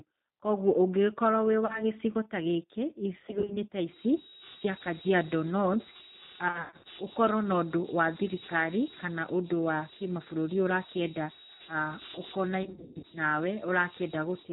Koguo ũngĩgĩkorwo wĩwa gĩcigo inĩ ta gĩkĩ, icigo-inĩ cia Kajiando North ũkorwo na ũndũ wa thirikari kana ũndũ wa kĩmabũrũri ũrakĩenda ũkonainie nawe ũrakĩenda